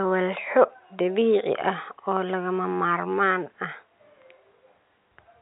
walxo dabiici ah oo lagama maarmaan ah.